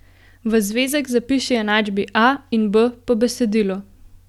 V zvezek zapiši enačbi A in B po besedilu.